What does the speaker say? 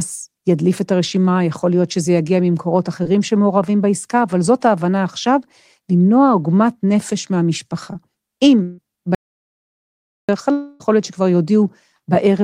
ידליף את הרשימה, יכול להיות שזה יגיע ממקורות אחרים שמעורבים בעסקה, אבל זאת ההבנה עכשיו, למנוע עוגמת נפש מהמשפחה. אם חלק, יכול להיות שכבר יודיעו בערב